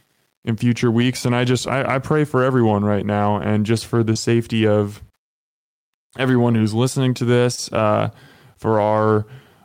in future weeks. And I just I, I pray for everyone right now, and just for the safety of everyone who's listening to this, uh, for our